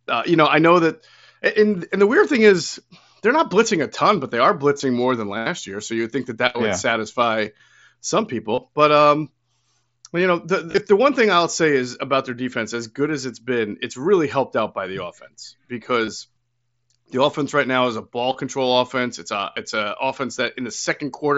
uh, you know, I know that. And, and the weird thing is, they're not blitzing a ton, but they are blitzing more than last year. So you would think that that would yeah. satisfy some people. But um, you know, the, if the one thing I'll say is about their defense, as good as it's been, it's really helped out by the mm-hmm. offense because the offense right now is a ball control offense. It's a it's a offense that in the second quarter,